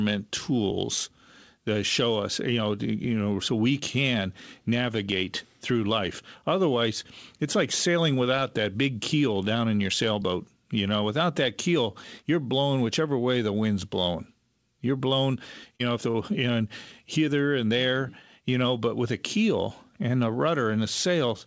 tools that show us, you know, you know, so we can navigate through life. Otherwise, it's like sailing without that big keel down in your sailboat. You know, without that keel, you're blown whichever way the wind's blowing. You're blown, you know, if the, you know, hither and there, you know, but with a keel and a rudder and a sail,